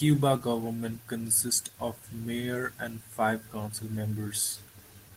Cuba government consists of a mayor and five council members.